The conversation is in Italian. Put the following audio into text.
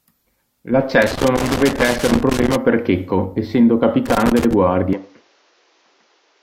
L'accesso non dovette essere un problema per Checco, essendo capitano delle guardie.